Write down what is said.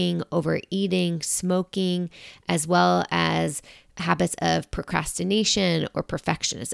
overeating, smoking, as well as habits of procrastination or perfectionism.